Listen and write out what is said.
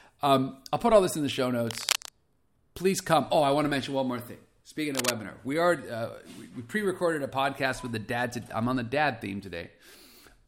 um, I'll put all this in the show notes. Please come. Oh, I want to mention one more thing. Speaking of webinar, we are uh, we, pre-recorded a podcast with the dad. To, I'm on the dad theme today.